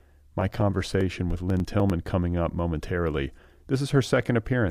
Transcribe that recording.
my conversation with Lynne Tillman coming up momentarily this is her second appearance,